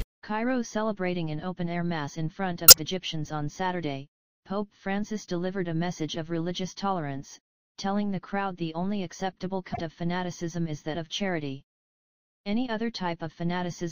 Cairo celebrating an open-air mass in front of Egyptians on Saturday, Pope Francis delivered a message of religious tolerance, telling the crowd the only acceptable kind of fanaticism is that of charity. Any other type of fanaticism